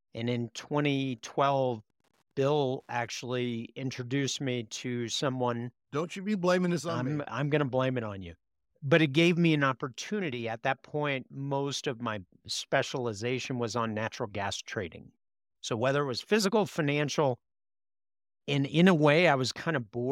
And in 2012, Bill actually introduced me to someone. Don't you be blaming this on I'm, me. I'm going to blame it on you. But it gave me an opportunity. At that point, most of my specialization was on natural gas trading. So whether it was physical, financial, and in a way, I was kind of bored